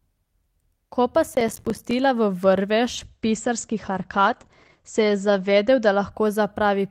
Ko pa se je spustila v vrvež Pisarskih arkad, se je zavedel, da lahko zapravi